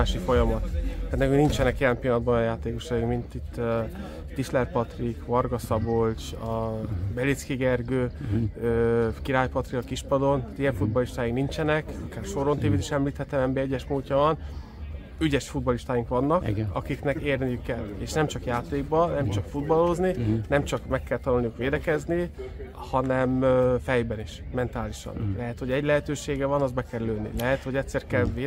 folyamat. Hát nekünk nincsenek ilyen pillanatban a játékosaink, mint itt uh, Tisler Patrik, Varga Szabolcs, a Belicki Gergő, uh Király Patrik a Kispadon. Hát ilyen futballistáink nincsenek, akár Soron is említhetem, NB1-es múltja van ügyes futbalistáink vannak, Igen. akiknek érniük kell. És nem csak játékba, nem csak futballozni, uh-huh. nem csak meg kell tanulniuk védekezni, hanem fejben is, mentálisan. Uh-huh. Lehet, hogy egy lehetősége van, az be kell lőni. Lehet, hogy egyszer kell mhm.